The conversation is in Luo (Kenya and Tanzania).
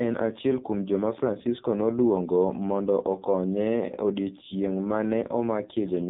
en achiel kuom joma Francisco noluongo mondo okonye e odiechieng' ma ne omakie